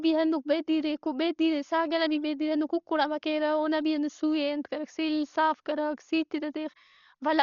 بھی ہندن بیدیر ئے کُ- بیدیرئےساگ ئنا بھی بیدیر ئےہندن ککڑاآنبار کیرہ۔ اونا بھی ہندن سو ئے انت کرک سِل، صاف کرک، سیت ئے تہ تِخ۔ ولدا